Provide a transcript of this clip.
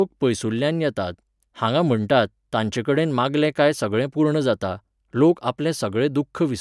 पयसुल्ल्यान येतात, हांगा म्हणटात, ताचेंकडेन मागलें काय सगळें पूर्ण जाता, लोक आपलें सगळें दुख्ख